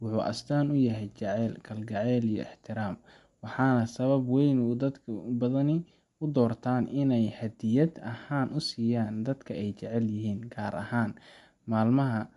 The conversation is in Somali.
wuxuu astaan u yahay jacayl, kalgacal iyo ixtiraam, waana sababta ugu weyn ee dad badani u doortaan inay hadiyad ahaan u siiyaan dadka ay jecel yihiin, gaar ahaan maalmaha